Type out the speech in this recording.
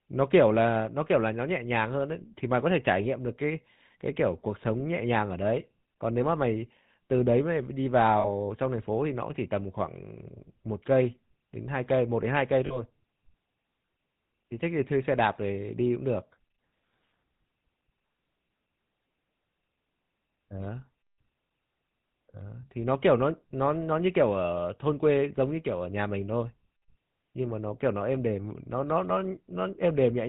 nó kiểu là nó kiểu là nó nhẹ nhàng hơn ấy. thì mày có thể trải nghiệm được cái cái kiểu cuộc sống nhẹ nhàng ở đấy còn nếu mà mày từ đấy mày đi vào trong thành phố thì nó chỉ tầm khoảng một cây đến hai cây một đến hai cây thôi thì thích thì thuê xe đạp để đi cũng được đó, đó. thì nó kiểu nó nó nó như kiểu ở thôn quê giống như kiểu ở nhà mình thôi nhưng mà nó kiểu nó êm đềm nó nó nó nó êm đềm nhẹ